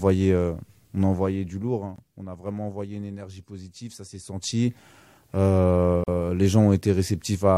envoyé, euh, on envoyé du lourd. Hein. On a vraiment envoyé une énergie positive, ça s'est senti. Euh, les gens ont été réceptifs